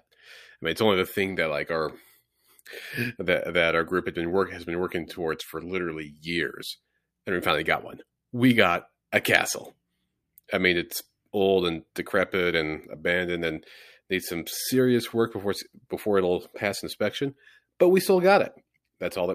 I mean, it's only the thing that like our that that our group had been work has been working towards for literally years, and we finally got one. We got a castle. I mean, it's old and decrepit and abandoned, and needs some serious work before before it'll pass inspection. But we still got it. That's all that